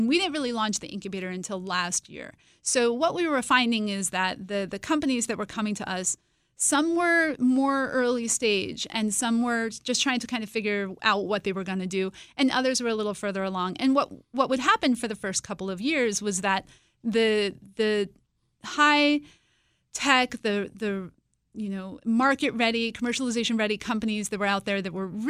we didn't really launch the incubator until last year. So what we were finding is that the the companies that were coming to us, some were more early stage, and some were just trying to kind of figure out what they were going to do, and others were a little further along. And what what would happen for the first couple of years was that the the high tech, the the you know market ready, commercialization ready companies that were out there that were really